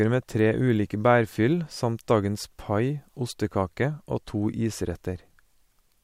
med tre ulike bærfyll, samt dagens pai (ostekake) og to isretter.